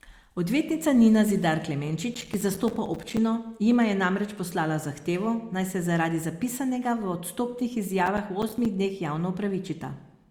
Odvetnica Nina Zidar Klemenčič, ki zastopa občino, jima je namreč poslala zahtevo, naj se zaradi zapisanega v odstopnih izjavah v osmih dneh javno opravičita.